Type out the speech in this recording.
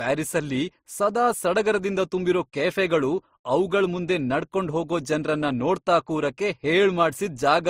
ಪ್ಯಾರಿಸ್ಸಲ್ಲಿ ಸದಾ ಸಡಗರದಿಂದ ತುಂಬಿರೋ ಕೆಫೆಗಳು ಅವ್ಗಳ್ ಮುಂದೆ ನಡ್ಕೊಂಡ್ ಹೋಗೋ ಜನ್ರನ್ನ ನೋಡ್ತಾ ಕೂರಕ್ಕೆ ಹೇಳ್ಮಾಡ್ಸಿದ್ ಜಾಗದ್